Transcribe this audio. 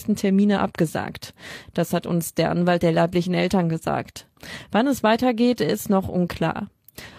Termine abgesagt. Das hat uns der Anwalt der leiblichen Eltern gesagt. Wann es weitergeht, ist noch unklar.